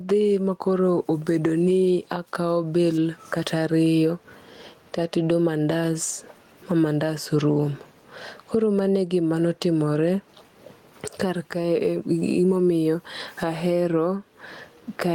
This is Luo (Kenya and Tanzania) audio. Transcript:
adhi ma koro obedo ni akawo bale kata ariyo, tatedo mandas ma mandas rum. Koro mano e gima ne otimore kar e gima omiyo ahero,